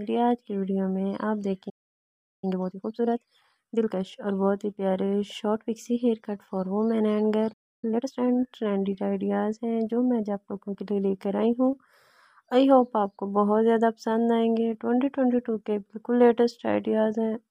मेरी आज की वीडियो में आप देखेंगे बहुत ही खूबसूरत दिलकश और बहुत ही प्यारे short pixie hair cut for women and girl latest and trending ideas हैं जो मैं आज आप लोगों के लिए लेकर आई हूँ आई होप आपको बहुत ज़्यादा पसंद आएंगे 2022 के बिल्कुल लेटेस्ट आइडियाज़ हैं